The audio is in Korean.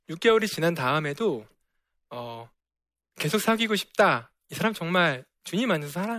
6개월이 지난 다음에도 어, 계속 사귀고 싶다. 이 사람 정말 주님 안에서